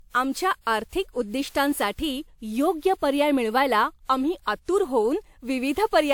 आमच्या आर्थिक उद्दिष्टांसाठी योग्य पर्याय मिळवायला आम्ही आतुर होऊन विविध पर्याय